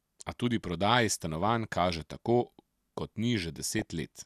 A tudi prodaji stanovanj kaže tako, kot ni že deset let.